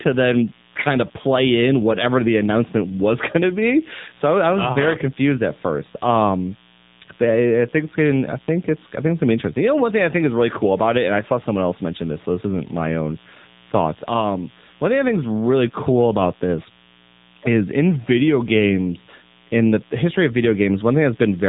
to then kind of play in whatever the announcement was going to be. So I was uh-huh. very confused at first. Um, but I, I, think it's going I think it's I think it's gonna be interesting. You know, one thing I think is really cool about it, and I saw someone else mention this, so this isn't my own thoughts. Um, one thing I think is really cool about this is in video games. In the history of video games, one thing that's been very,